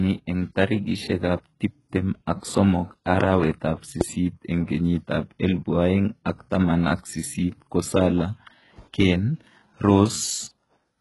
eng tarikishek ab tip tem ak somok arawet ab sisit eng kenyit ab elipu aeng ak taman ak sisit ko Salah, Kane, Rose,